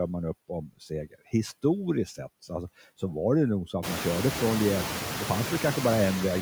man upp om seger. Historiskt sett så, alltså, så var det nog så att man körde från Liège. Det fanns väl kanske bara en väg